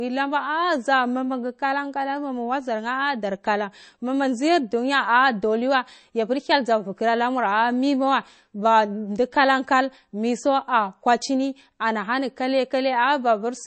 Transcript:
pwi ah za gu kalan kolan mamo pazor nheh ah dar kolan mimi ndzir dunya ah yapor hyel dzo vukor alamvri ani ndu kalon so mi so hwacihi anheni kwailo kwailo ba vur